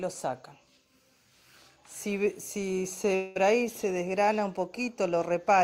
lo sacan. Si, se, ahí se desgrana un poquito, lo reparan,